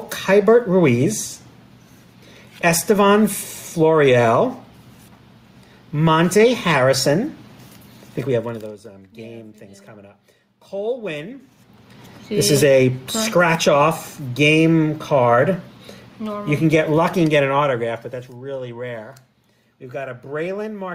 Keibert Ruiz, Estevan Florial, Monte Harrison. I think we have one of those um, game things do. coming up. Cole Winn. This is a scratch off game card. Normal. You can get lucky and get an autograph, but that's really rare. We've got a Brailyn